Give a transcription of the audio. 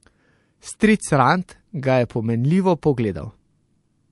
Stric Rand ga je Pomenljivo pogledal.